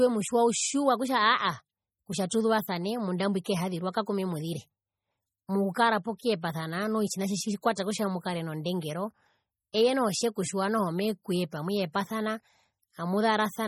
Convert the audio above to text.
tjiwemutjiwa utjiwa kutja aakaha kutja tuzuvasane munda mbwi kehazirwa kakumemuzire mukara poku yepasana nu otjinahi wina tjikwata kutja mukare nondengero eye noho tjekutjiwa mekuyepe amuyepasana amuzarasana